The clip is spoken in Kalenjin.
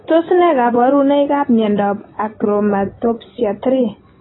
Tos ne kaborunoikab miondop achromatopsia 3?